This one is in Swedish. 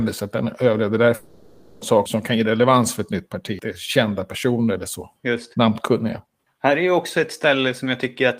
så att den överlevde därför. sak som kan ge relevans för ett nytt parti. Det är kända personer eller så. Just. Namnkunniga. Här är ju också ett ställe som jag tycker att